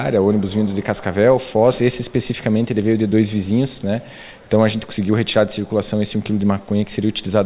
ônibus vindos de Cascavel, Foz, esse especificamente ele veio de dois vizinhos, né? Então a gente conseguiu retirar de circulação esse 1 quilo de maconha que seria utilizado